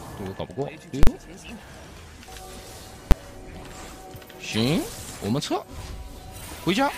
队友搞不过，行，我们撤，回家。